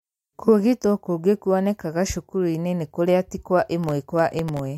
kũũgitwo kũngĩ kuonekaga cukuru-inĩ nĩ kũrĩa ti wa ĩmwe kwa ĩmwe.